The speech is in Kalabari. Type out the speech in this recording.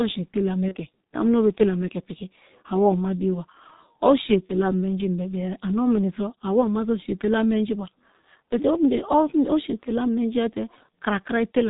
churchi ete̠la̠ me ke piki awome ma diyeba. o̠ siye ete̠la̠ me̠nji̠ bebe-e ane ominiso awoma so shi̠ ete̠la menji-ba. But o̠ shi ete̠la menji̠ te̠ krakra etela